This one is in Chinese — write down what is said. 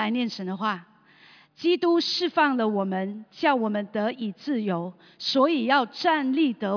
来念神的话，基督释放了我们，叫我们得以自由，所以要站立得